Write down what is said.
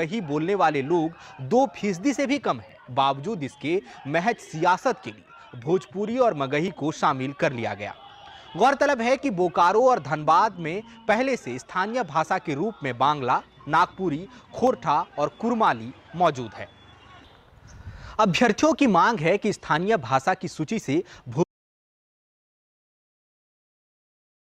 मगही बोलने वाले लोग दो फीसदी से भी कम है बावजूद इसके महज सियासत के लिए भोजपुरी और मगही को शामिल कर लिया गया गौरतलब है कि बोकारो और धनबाद में पहले से स्थानीय भाषा के रूप में बांग्ला नागपुरी खोरठा और कुरमाली मौजूद है अभ्यर्थियों की मांग है कि स्थानीय भाषा की सूची से भोजपुरी